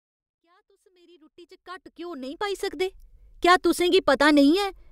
क्या तुस मेरी रुट्टी च घट्ट घ्यो नेईं पाई सकदे? क्या तुसें गी पता नेईं ऐ